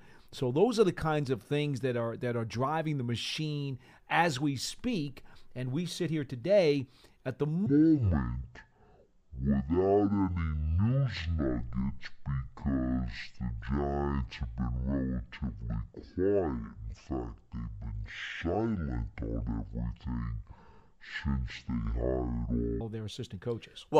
So those are the kinds of things that are that are driving the machine as we speak and we sit here today at the moment without any news nuggets because the Giants have been relatively quiet. In fact, they've been silent on everything since they hired all of their assistant coaches.